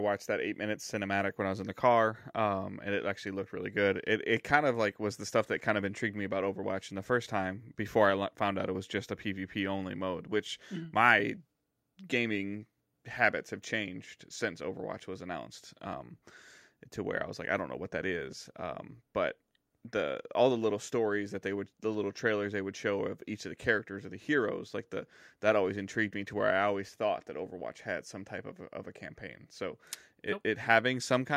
watched that eight minute cinematic when I was in the car, um, and it actually looked really good. It it kind of like was the stuff that kind of intrigued me about Overwatch in the first time before I found out it was just a PvP only mode, which mm-hmm. my gaming habits have changed since Overwatch was announced. Um, to where I was like, I don't know what that is, um, but the all the little stories that they would the little trailers they would show of each of the characters or the heroes like the that always intrigued me to where I always thought that Overwatch had some type of a, of a campaign so it, nope. it having some kind